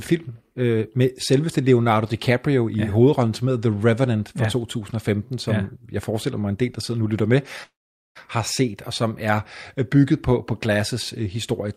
film, øh, med selveste Leonardo DiCaprio i ja. hovedrollen, som hedder The Revenant fra ja. 2015, som ja. jeg forestiller mig en del, der sidder nu lytter med, har set, og som er øh, bygget på, på Glasses øh, historie.